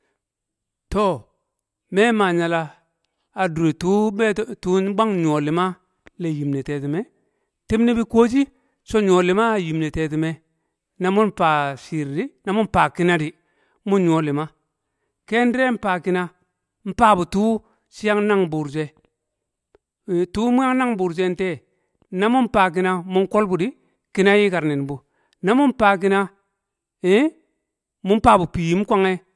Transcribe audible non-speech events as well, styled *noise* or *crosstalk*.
to, me ma nyala a dure tuu betotuu nbwang nyo lima le yim le tetime. Tib nibi kuwo shi, so nyo lima a yim ne titime, na mun fa shiir di, na mun fa kina di, mun nyo lima. Ken dire nfa kina nfa bu tuu shi yang nang buur she *hesitation* tu mu yang nang buur she nte, na mun faa kina mun kolbu kina nyikar nin bu. Na mun fa kina *hesitation* mun fa bu fi yim wu kwangye